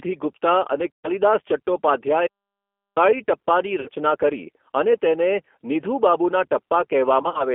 ગુપ્તા અને કાલિદાસ ચટ્ટોપાધ્યાએ બંગાળી ટપ્પાની રચના કરી અને તેને નિધુ બાબુના ટપ્પા કહેવામાં આવે